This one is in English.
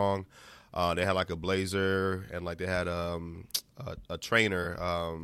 wrong. Uh, they had like a blazer and like they had um, a, a, trainer. Um,